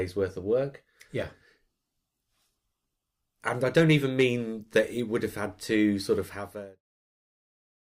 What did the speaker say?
worth of work. Yeah and I don't even mean that it would have had to sort of have a dissolve sequence